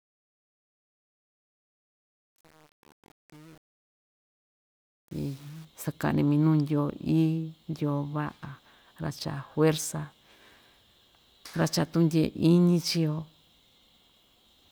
kueñi iyo fe chii mai tyi kuanasama yɨi iin kɨvɨ tyi saka'ni minuu ndyoo ií ndyoo va'a ra‑cha'a juerza ra‑cha'a tundyee iñi chii‑yo